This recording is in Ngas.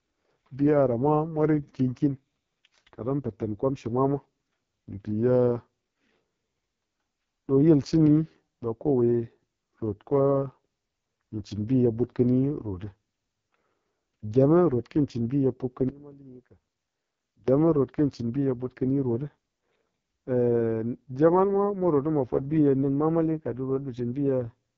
bi aɗa mwa mwa rit nkin nkin kaɗang mun po tan kom shi mwa mwa, pi ɗo yil chini ɓe kowe rot ko, gyi chin bi ye ɓut kɨni rot ɗi. Gyem rot ki gyi chin bi ye pup kɨni mwa li gyi ka, gyem rot kɨ gyi chin bi ye ɓut kɨni rot ɗi. jap mat mwa mwa rot kɨ mwa fwat bi ye nin kɨ mwa mwa li ka ɗu rot kɨ ɗu chin bi ye